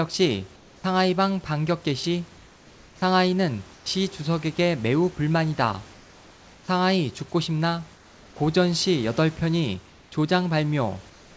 역시 상하이방 반격 개시 상하이는 시 주석에게 매우 불만이다. 상하이 죽고 싶나? 고전시 8편이 조장 발표.